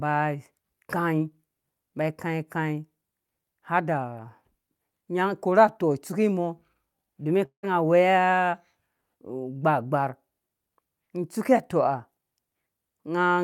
ba kĩi ba kĩi kĩi had korhi atɔ tsuke karh nga wɛga domin nga weya nu bga bgar mi tsuke atɔha